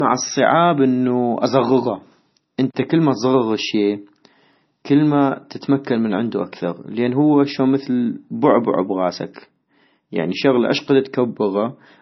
مع الصعاب انو اصغغا - انت كلما تصغغ الشي كلما تتمكن من عندو اكثغ، لان هو اشون مثل بعبع بغاسك ، يعني شغلة اشقد تكبغا